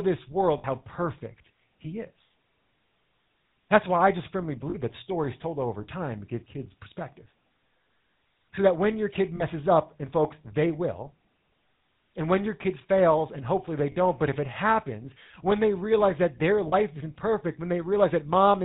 this world how perfect He is. That's why I just firmly believe that stories told over time give kids perspective. So that when your kid messes up, and folks, they will, and when your kid fails, and hopefully they don't, but if it happens, when they realize that their life isn't perfect, when they realize that mom